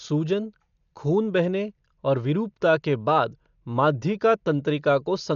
सूजन, खून बहने और विरूपता के बाद माध्यिका तंत्रिका को